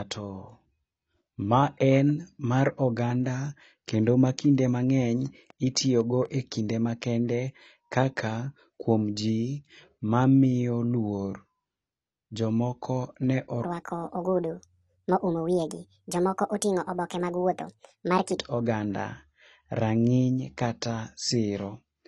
ng'ato. Ma en mar oganda kendo ma kinde mang'eny itiyo go ekinde makende kaka kuom ji mamiyo luor. Jomoko ne oruako ogudu ma oumo wiyegi. Jomoko ne oting'o oboke mag wuotho mar kit oganda, rang'iny kata siro,